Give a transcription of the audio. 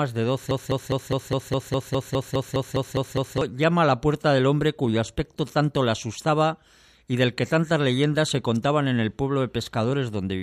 más de 12 llama a la puerta del hombre cuyo aspecto tanto la asustaba y del que tantas leyendas se contaban en el pueblo de pescadores donde